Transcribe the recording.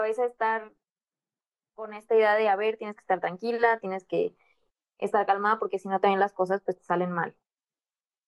cabeza estar con esta idea de, a ver, tienes que estar tranquila, tienes que estar calmada, porque si no también las cosas pues te salen mal.